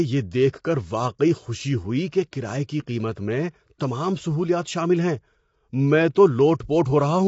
یہ دیکھ کر واقعی خوشی ہوئی کہ کرایے کی قیمت میں تمام سہولیات شامل ہیں۔ میں تو لوٹ پوٹ ہو رہا